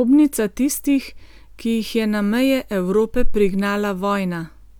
Grobnica tistih, ki jih je na meje Evrope prignala vojna.